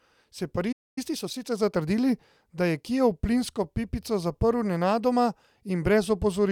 Separatisti so sicer zatrdili, da je Kijev plinsko pipico zaprl nenadoma in brez opozorila.